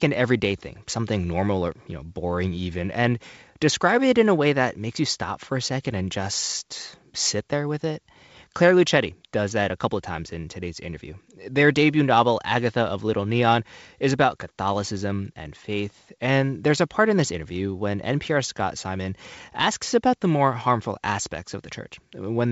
an everyday thing, something normal or, you know, boring even, and describe it in a way that makes you stop for a second and just sit there with it? Claire Luchette does that a couple of times in today's interview. Their debut novel, Agatha of Little Neon, is about Catholicism and faith, and there's a part in this interview when NPR Scott Simon asks about the more harmful aspects of the church. When